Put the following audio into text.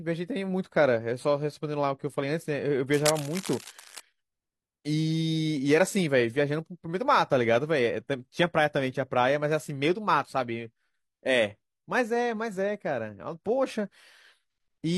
viajei também muito, cara. É só respondendo lá o que eu falei antes, né? Eu, eu viajava muito. E, e era assim, velho, viajando pro, pro meio do mato, tá ligado, velho? É, tam- Tinha praia também, tinha praia, mas era assim, meio do mato, sabe? É. Mas é, mas é, cara. Ah, Poxa.